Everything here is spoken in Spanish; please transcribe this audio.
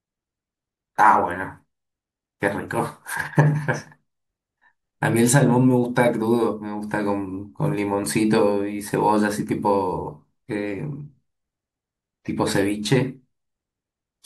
Ah, bueno, qué rico. A mí el salmón me gusta crudo, me gusta con, con limoncito y cebolla, así tipo, eh, tipo ceviche.